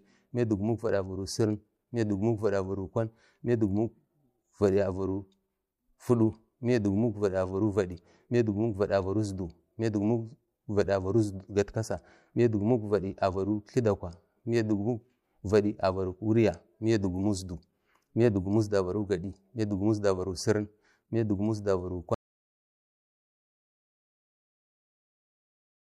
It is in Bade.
miya dik gumuk vad avaro sirin, miya dik gumuk vad avaro kwan, miya dik gumuk vad avaro fudu, miya dik gumuk vad avaro fudu, miya dik gumuk vad avaro vad, miya dik gumuk vad avaro isdu, miya dik gumuk vad avaro gatkasa, miya dik gumuk vad avaro tladakwa, miya dik gumuk vad avaro wulya, miya dik gumuk isdu, miya dik gumuk isdu avaro gadi, miya dik gumuk isdu avaro sirin, miya dik gumuk isdu avaro kwan,